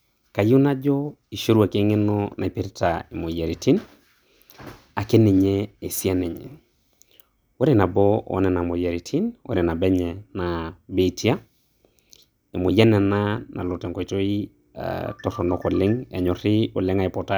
kayieu najo eishoruaki eng'eno naipirta imoyiaritin, akeninye esiana enye. Ore nabo oo nena moyiaritin, ore nabo enye naa biitia, emoyian ena nalo tenkoitoi torronok oleng',enyorri oleng' aipoto